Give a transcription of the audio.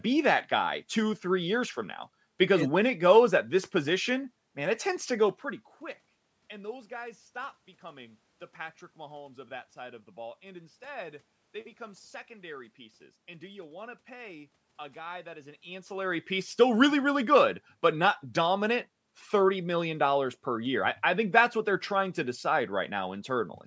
be that guy two, three years from now? Because yeah. when it goes at this position, man, it tends to go pretty quick. And those guys stop becoming the Patrick Mahomes of that side of the ball. And instead, they become secondary pieces. And do you want to pay a guy that is an ancillary piece, still really, really good, but not dominant, $30 million per year? I, I think that's what they're trying to decide right now internally.